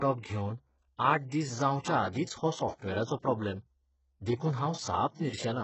घेवन आठ दिस जावंच्या आदींच हो सॉफ्टवेराचो प्रॉब्लेम, देखून हांव साप निरशेलां.